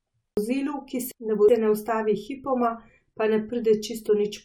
Na vozilu, ki se ne ustavi hipoma, pa ne pride čisto nič